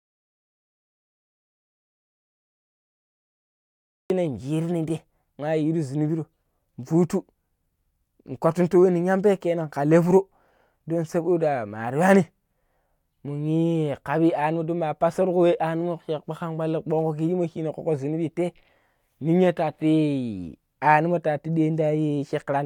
illinn shiri nin tee wa yiru zunubiroo futtu nkotuntu wai nin yambai kenan kan lefuro du sabo da mar yuwani mun ii kabbi animo don ma pasirgo wai annimo sah kwasan kwala kwasigo shine koko zunubi tee.ninya tatuii animo taatu ɗian ti shakirani